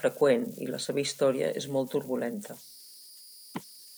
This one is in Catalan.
freqüent i la seva història és molt turbulenta.